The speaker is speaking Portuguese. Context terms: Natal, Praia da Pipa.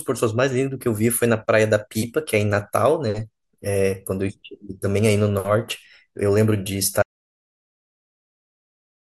pôr do sol mais lindos que eu vi foi na Praia da Pipa, que é em Natal, né? É, quando eu estive também aí no norte. Eu lembro de estar